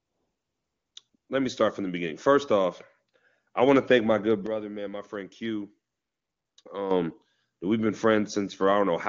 let me start from the beginning. First off, I want to thank my good brother, man, my friend Q um, we've been friends since for I don't know how